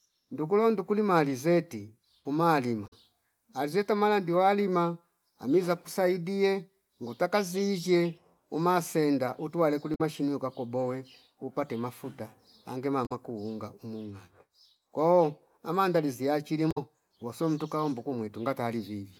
ndukulo ndukuli maalizeti umalima alzeta maana ndiwa lima amiza kusaidie ngutaka zizye umasenda utwale kulima shinwe ka koboe upate mafuta ange mama kuunga umu nganda ko amandalizi yachilimo waso mtuka umbu kumwitu ngata ali vivyo